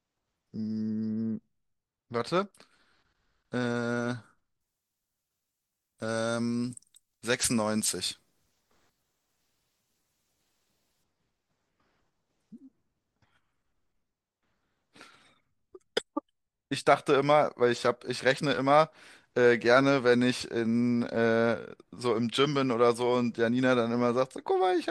mm, warte. Äh, ähm, 96. Ich dachte immer, weil ich hab, ich rechne immer äh, gerne, wenn ich in äh, so im Gym bin oder so und Janina dann immer sagt, so, guck mal, ich